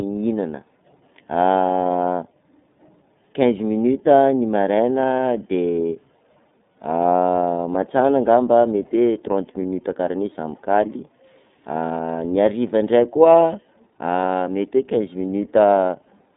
mihinana, quinze minutes ny maraina, de matsagna ngamba mety hoe trente minutes karaha io zaho mikaly, ny hariva indray koa mety hoe quinze minutes,